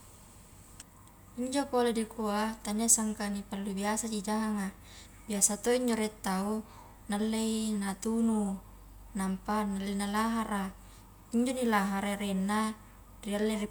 injo pole nikua tania sangka nipallu biasaji janganga biasa to injo rie tau naallei natunu, napa naallei nalahara, injo nilaharai arenna rialle